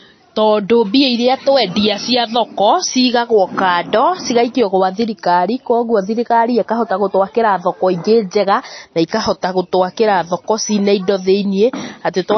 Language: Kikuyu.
Tondũ mbia irĩa twendia cia thoko cigagwo kando cigaikio gwa thirikari, kwoguo thirikari ĩkahota gũtwakĩra thoko ingĩ njega na ikahota gũtwakĩra thoko ciĩ na indo thĩiniĩ , atĩ